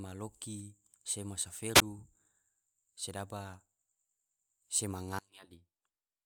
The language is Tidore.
loki, sema saferu, sedaba sema ngang yali.